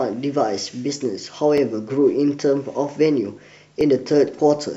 smart device business however grew in term of revenue in the third quarter